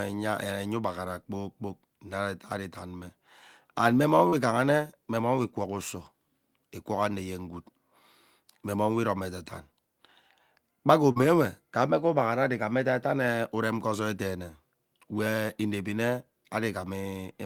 ee enya ugbaghara kpoor kpok mme ari danme and me enwon we ukui uso ikuk ano eyen gwood me emon we iromi edadan kpa gee omo we ghan me gee ugbaghara ari igham edaidanee urem gee ozoi deene wee iwevi mme an ghami